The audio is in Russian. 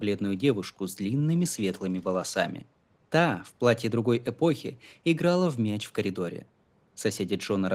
бледную девушку с длинными светлыми волосами. Та, в платье другой эпохи, играла в мяч в коридоре. Соседи Джона